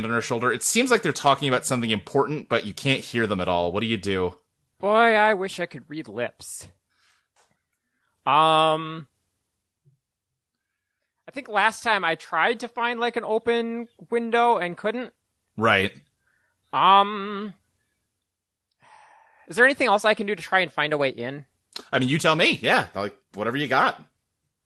on her shoulder. It seems like they're talking about something important, but you can't hear them at all. What do you do? Boy, I wish I could read lips. Um, I think last time I tried to find like an open window and couldn't. Right. Um, is there anything else I can do to try and find a way in? I mean, you tell me. Yeah, like whatever you got.